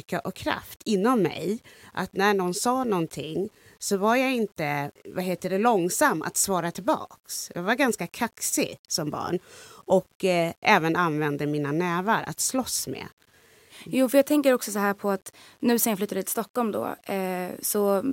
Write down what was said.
och kraft inom mig att när någon sa någonting så var jag inte vad heter det, långsam att svara tillbaks. Jag var ganska kaxig som barn och eh, även använde mina nävar att slåss med. Jo, för jag tänker också så här på att nu sen jag flyttade till Stockholm då eh, så